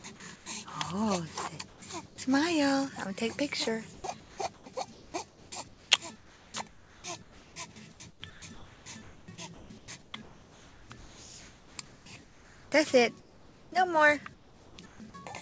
Oh, smile. I'm gonna take picture. That's it. No more.